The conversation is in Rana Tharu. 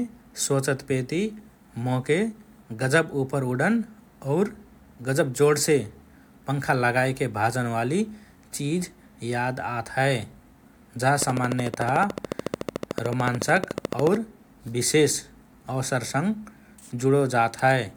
सोचत पेति मोके गजब उपर उडन और गजब जोडसे पंखा लगाएके भाजनवालि चिज याद आत हए । जा सामान्यतः रोमञ्चक और विशेष अवसरसँग जुडो जात हए